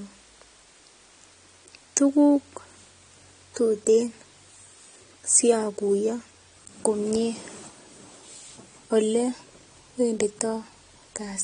tuguk tuten siokuyo komie olewendito